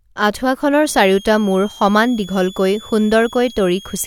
আঠুৱাখনৰ চাৰিওটা মূৰ সমান দীঘলকৈ সুন্দৰকৈ তৰি খুচি